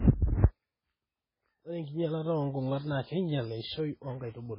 ore enkinyialata oo nkong'at naa keinyial eishoi o nkaitubulu